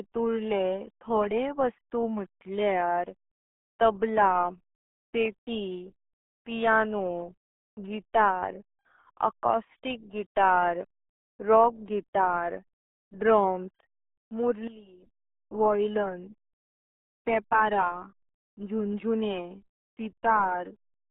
तेतूर्ले थोडे वस्तु मुतल्यार तबला। पेटी, piano, guitar, acoustic guitar, rock guitar, drums, मुरली, वॉयलिन, पेपरा, झुंझुने, सितार,